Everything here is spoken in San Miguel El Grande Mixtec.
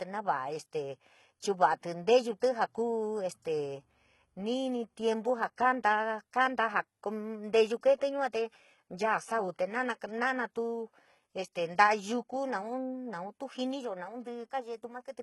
nava este nchuva'atí nteyutí jaa kuu este nii ni tiempu jaa kanta nteyuu keetí yua te nchaa sau tee nanatuu este nta'a yuku, naun naun tuu jiniyo naun tí'í kaayetí maa kítí